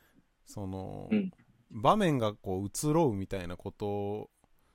その、うん、場面がこう移ろうみたいなこと